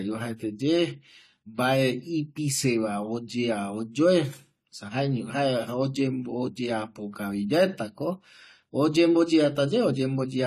mbae ipise oyemboyao iye esa ya no oyeapokavicata ko oyemboyaete ya